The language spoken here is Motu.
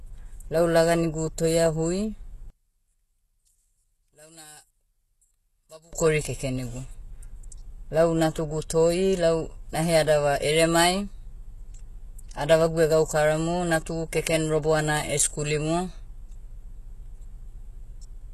Lau laganigu toia hui. Launa, vabukori kekenigu. Lau natugu toi lau, naheadava eremai. Adavagu egaukaramu natugu keken roboana eskulimu.